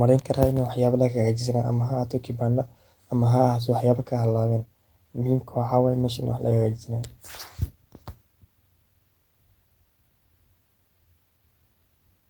umaleyni kara in waxyabo lagahagajisto ama haahato kibanda ama haahato waxyaba kahalaween muhiimka waxa waye meeshan in wax lagahagajisanayo.